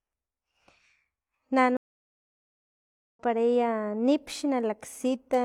nanuntsa tsawaparaya nipx nalaksita